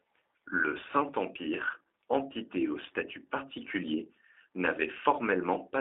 Le Saint-Empire, entité au statut particulier, n'avait formellement pas